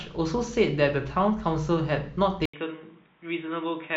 also said that the town council had not taken reasonable care